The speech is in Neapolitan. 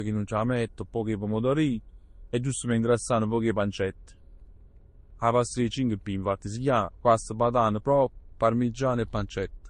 chi nun c' 'a mett, 'o poc 'e pomodorino e giusto p' ingrassà nu poc 'e pancett. 'A pasta cu 'e cinc P infatti si chiamm. Pasta, patan, provola, parmigian e pancett.